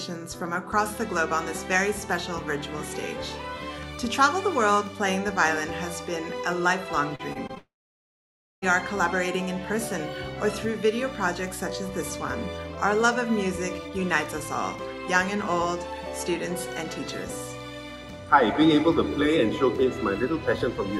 musicians from across the globe on this very special virtual stage. To travel the world playing the violin has been a lifelong dream, are collaborating in person or through video projects such as this one, our love of music unites us all, young and old, students and teachers. Hi, being able to play and showcase my little passion for